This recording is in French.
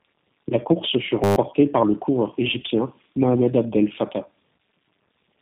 La course fut remportée par le coureur Égypten Mohamed Abdel-Fatah.